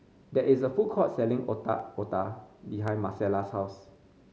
there is a food court selling Otak Otak behind Marcella's house